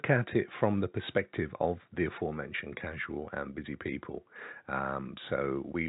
at it from the perspective of the aforementioned casual and busy people. Um, so we